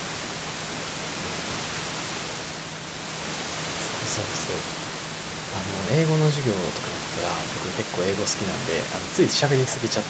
うん、そうそうそう。あの、英語の授業とかだったら、僕結構英語好きなんで、あの、つい喋りすぎちゃっ